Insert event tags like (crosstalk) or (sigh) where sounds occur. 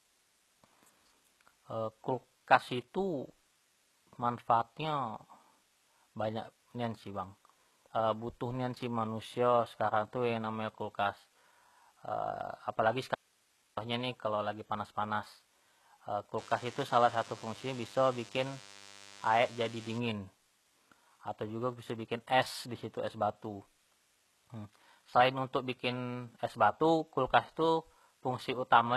(hesitation) kulkas itu manfaat nyo banyak nian sih bang, (hesitation) butuh nian sih manusio sekarang tu yang namonyo kulkas (hesitation) apalagi sekarang nyo, kalo lagi panas-panas (hesitation) kulkas itu salah satu fungsi nyo biso bikin aek jadi dingin, atau jugo biso bikin es disitu es batu, (hesitation) selain untuk bikin es batu, kulkas tu fungsi utama